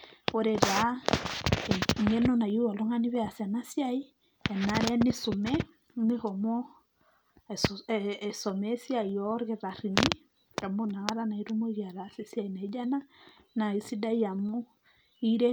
Ore taa eng'eno nayieu oltungani peeas ena siai , kenare nisume, nishomo aisomea esiai oldakitarini amu inakata naa itumoki ataasa esiai naijo ena. Naa kisidai amu iret